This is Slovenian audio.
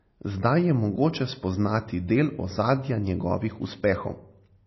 Zdaj je mogoče spoznati del ozadja njegovih uspehov.